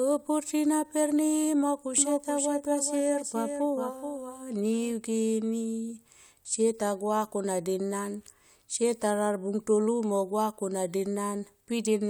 purtina perni mo kusieta gua tua sier papua new guinea. Sieta gua kona denan, sier nan bung to lua mo gua kona denan, pi denan,